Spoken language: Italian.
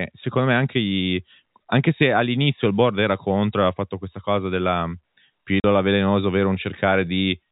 secondo me anche i, anche se all'inizio il board era contro, e ha fatto questa cosa della pillola velenosa, ovvero un cercare di